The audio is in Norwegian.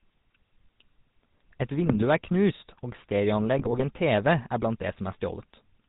Et vindu er knust, og stereoanlegg og en tv er blant det som er stjålet.